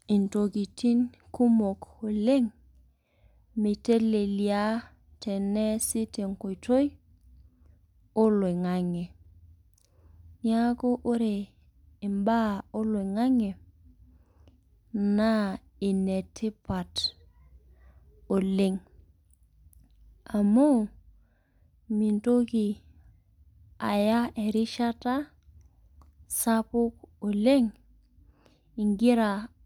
intokitin kumok oleng' meitelelia teneasi tenkoitoi oloing'ang'e. Neaku ore imbaa oloin'gang'e naa ine tipat oleng'. Amu mintoki aya erishata sapuk oleng' ingira